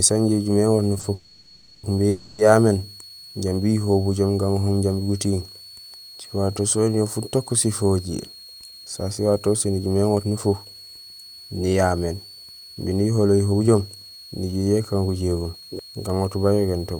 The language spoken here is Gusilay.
san injé ijumé iŋoot nufuk imbi iyaméén, jambi iyuhohul bujoom gaŋohoom jambi gutiiŋ, siwato soniyee futook sifojiir, sa siwato usé nijumé iŋoot nufuk niyaméén imbi niyuhowulo yuhowulo bujoom iju ñé ikaan gujégoom gaŋoot bayogintoom